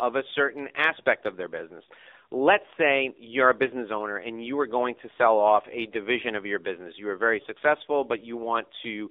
of a certain aspect of their business. Let's say you're a business owner and you are going to sell off a division of your business. You are very successful, but you want to